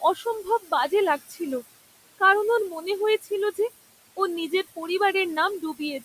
অসম্ভব বাজে লাগছিলো কারণ ওর মনে হয়েছিল যে ও নিজের পরিবারের নাম ডুবিয়েছে।